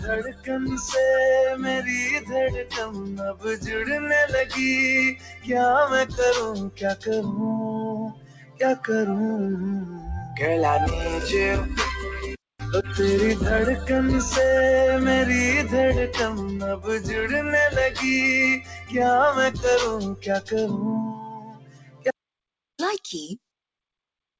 धड़कन से मेरी धड़कन अब जुड़ने लगी क्या मैं करूं क्या करूँ क्या करूं Girl तो तेरी धड़कन से मेरी धड़कन अब जुड़ने लगी क्या मैं करूं क्या करूँ क्या... लाइकी